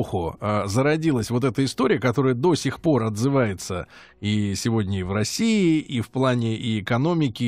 эпоху э, зародилась вот эта история, которая до сих пор отзывается и сегодня и в России, и в плане и экономики,